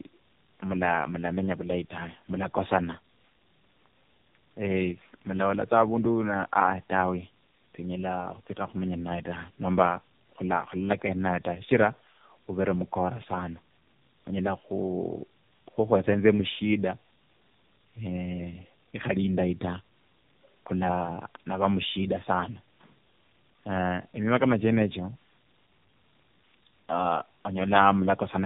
mda mulamenya vulayi ta mlakosana. mulola avundu na aa tawe senyela khutsirira khumenya nawe tawe mambo khula khulalakaya ninawe ta shichira uvere mkora sana, onyela khukhwesa enzyme mushida lakini indai ta khula navaa mushida sana. mwima kama chenechyo aa mlakosana